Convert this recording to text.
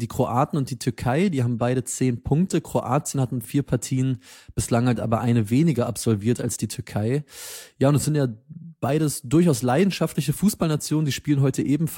die Kroaten und die Türkei. Die haben beide zehn Punkte. Kroatien hat in vier Partien bislang halt aber eine weniger absolviert als die Türkei. Ja, und es sind ja Beides durchaus leidenschaftliche Fußballnationen, die spielen heute ebenfalls